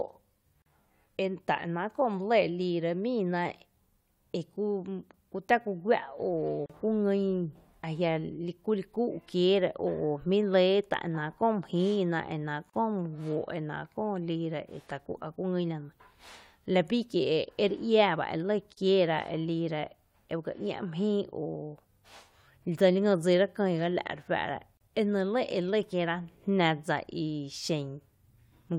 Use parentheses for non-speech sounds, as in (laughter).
tá e náá’ my lɇ liira míií na e kú tⱥ ku guⱥ’ o ku ngin ajia’ kuli kúú’ kieera o (hesitation) o jmí’ lɇ ta e náá’ köö my jïïna ta e náá’ köö my guó’ e náá’ köö liira ta e kú á kú ngyn la nɇ la bii kie’ ere iää ba e lɇ kieera e liira ebyga ‘ñá’ mý jïï ú o dseli ngý dsira kÿÿgá la’ re juⱥⱥ’ra e nɇ lɇ e lɇ kieera jná dsa ii xen mý